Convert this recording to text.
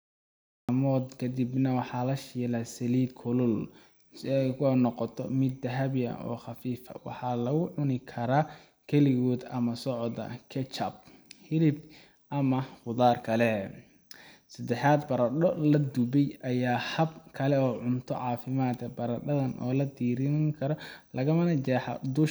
laamood, kadibna lagu shiilaa saliid kulul ilaa ay ka noqoto mid dahabi ah oo khafiif ah. Waxaa lagu cuni karaa keligood ama la socda ketchup, hilib ama khudaar kale. Saddexaad, baradho la dubay ayaa ah hab kale oo cunto caafimaad leh. Baradhada oo aan la diirin, ayaa laga jeexaa dusha,